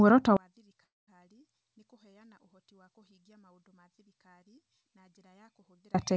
Muoroto wa thirikari nĩ kũheana ũhoti wa kũhingia maũndũ ma thirikari na njĩra ya kũhũthĩra